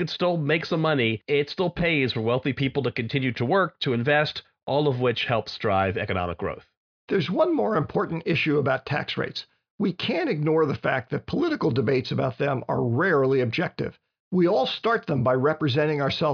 can still make some money, it still pays for wealthy people to continue to work, to invest, all of which helps drive economic growth. There's one more important issue about tax rates. We can't ignore the fact that political debates about them are rarely objective. We all start them by representing our self